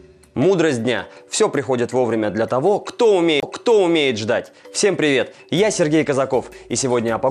Мудрость дня. Все приходит вовремя для того, кто умеет ждать. Всем привет, я Сергей Казаков, и сегодня о